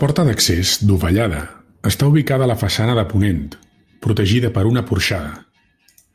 porta d'accés, dovellada, està ubicada a la façana de ponent, protegida per una porxada.